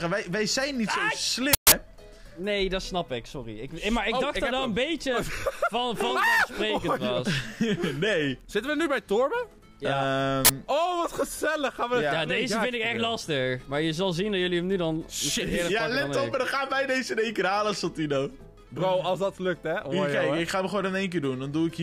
Wij, wij zijn niet zo ah! slim, hè? Nee, dat snap ik, sorry. Ik, maar ik oh, dacht dat dat een beetje oh. van, van ah! sprekend oh, was. nee. Zitten we nu bij Torben? Ja. Ehm, oh, wat gezellig. Gaan we ja, deze vind ik echt lastig. Maar je zal zien dat jullie hem nu dan... Shit. Ja, let op, maar dan gaan wij deze in één keer halen, Santino. Bro, als dat lukt, hè. Oké, kijk, ik ga hem gewoon in één keer doen. Dan doe ik